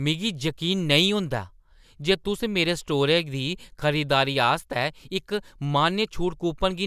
मिगी जकीन नेईं होंदा जे तुस मेरे स्टोरै दी खरीदारी आस्तै इस मान्य छूट कूपन